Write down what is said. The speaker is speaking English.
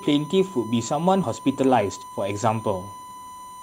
plaintiff would be someone hospitalised for example